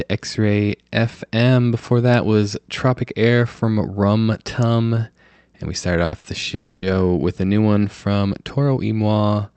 to X Ray FM. Before that was Tropic Air from RUMTUM. And we started off the show with a new one from Toro y Moi